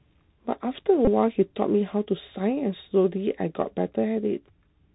but after a while he taught me how to sign and slowly I got better at it